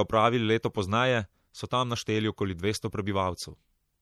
ga opravili leto pozneje, so tam našteli okoli dvesto prebivalcev.